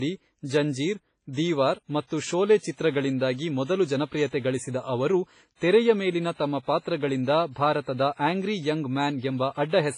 ಜಂಜೀರ್, ದೀವಾರ್ ಮತ್ತು ಶೋಲೆ ಚಿತ್ರಗಳಿಂದಾಗಿ ಮೊದಲು ಜನಪ್ರಿಯತೆ ಗಳಿಸಿದ ಅವರು, ತೆರೆಯ ಮೇಲಿನ ತಮ್ಮ ಪಾತ್ರಗಳಿಂದ ಭಾರತದ ಆಂಗ್ರೀ ಯಂಗ್ ಮ್ಯಾನ್ ಎಂಬ ಅಡ್ಡಹೆಸರನ್ನು